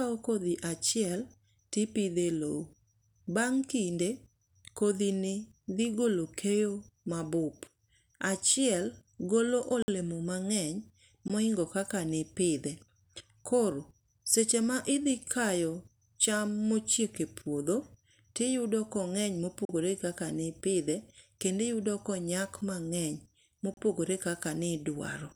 kodhi achiel to ipidho e lowo. Bang' kinde, kodhi ni dhi golo keyo mabup. Achiel golo olemo mangény mohingo kaka ne ipidhe. Koro seche ma idhi kayo cham ma ochiek e puodho, to iyudo ka ongény ma opogore kaka ne ipidhe, kendo iyudo ka onyak mangény mopogore gi kaka ne idwaro.